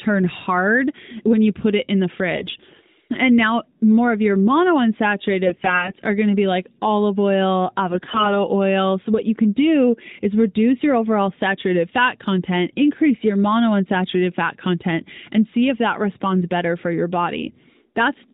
turn hard when you put it in the fridge. And now more of your monounsaturated fats are going to be like olive oil, avocado oil. So what you can do is reduce your overall saturated fat content, increase your monounsaturated fat content and see if that responds better for your body. That's